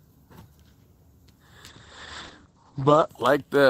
But like the